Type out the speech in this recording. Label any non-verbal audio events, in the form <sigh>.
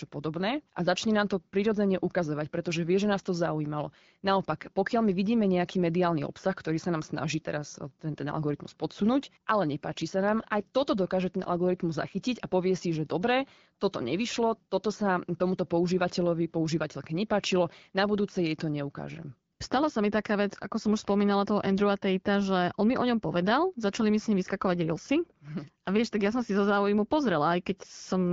podobné a začne nám to prirodzene ukazovať, pretože vie, že nás to zaujímalo. Naopak, pokiaľ my vidíme nejaký mediálny obsah, ktorý sa nám snaží teraz ten, ten algoritmus podsunúť, ale nepáči sa nám, aj toto dokáže ten algoritmus zachytiť a povie si, že dobre, toto nevyšlo, toto sa tomuto používateľovi, používateľke nepáčilo, na budúce jej to neukážem. Stala sa mi taká vec, ako som už spomínala toho Andrewa Tatea, že on mi o ňom povedal, začali mi s ním vyskakovať rilsy. <laughs> A vieš, tak ja som si za záujmu pozrela, aj keď som